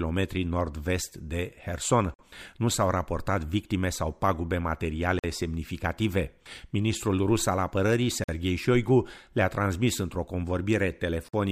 kilometri nord-vest de Herson. Nu s-au raportat victime sau pagube materiale semnificative. Ministrul rus al apărării, Sergei Șoigu, le-a transmis într-o convorbire telefonică